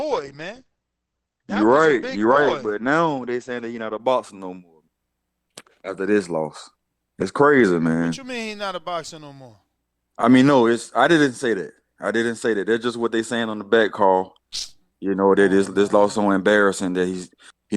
boy, man. That you're right, you're boy. right. But now they saying that he's not a boxer no more after this loss. It's crazy, man. What you mean he's not a boxer no more? I mean, no, it's I didn't say that. I didn't say that. That's just what they saying on the back call. You know that this this loss so embarrassing that he's he